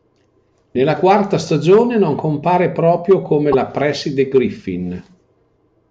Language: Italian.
Nella quarta stagione non compare proprio come la Preside Griffin.